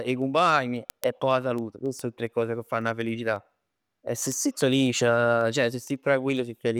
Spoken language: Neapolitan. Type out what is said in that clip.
cumpagn e poj 'a salute, chest so 'e tre cose ch' fann 'a felicità. E se sij felice, ceh se sij tranquillo sij